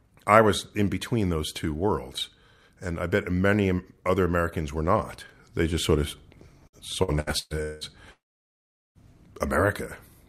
I was in between those two worlds, and I bet many other Americans were not. They just sort of saw NASA as America,